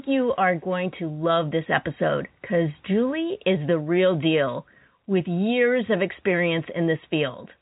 you are going to love this episode because Julie is the real deal with years of experience in this field.